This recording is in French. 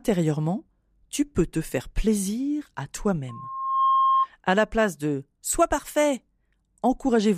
intérieurement tu peux te faire plaisir à toi-même. À la place de sois parfait, encouragez-vous,